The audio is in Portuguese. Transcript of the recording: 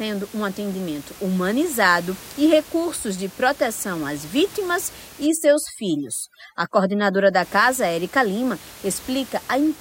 um atendimento humanizado e recursos de proteção às vítimas e seus filhos. A coordenadora da casa, Érica Lima, explica a